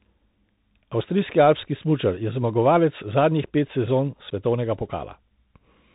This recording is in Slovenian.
Avstrijski alpski smučar je zmagovalec zadnjih petih sezon svetovnega pokala.